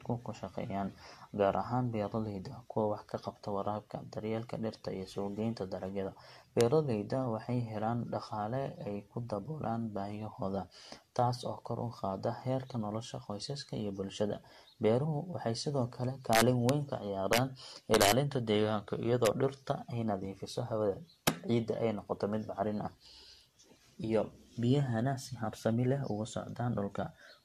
ku shaqeeyaan, gaar ahaan beeraleyda, kuwa wax ka qabta waraabka, daryeelka dhirta, iyo suuqgeynta dalagyada. Beeraleyda waxay helaan dhaqaale ay ku daboolaan baahiyahooda, taasoo kor u qaadda heerka nolosha qoysaska iyo bulshada. Beeruhu waxay sidoo kale kaalin weyn ka ciyaaraan ilaalinta deegaanka, iyadoo dhirtu ay nadiifiso hawada, ciidda ay noqoto mid bacrin leh, iyo biyahana si habsami leh ay ugu socdaan dhulka.